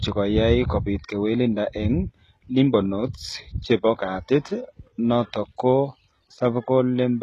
koyai kobit kewelindo eng' lymphnodes chebo katit notok ko cervical